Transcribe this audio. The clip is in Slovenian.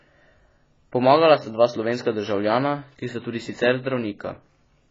Pomagala sta dva slovenska državljana, ki sta tudi sicer zdravnika.